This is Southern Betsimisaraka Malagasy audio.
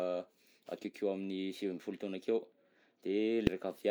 akekeo amin'ny sivy ambinifolo taona akeo, de ilay raika